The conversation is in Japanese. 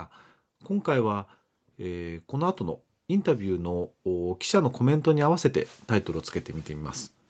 今回は、えー、この後のインタビューの記者のコメントに合わせてタイトルをつけてみてみます。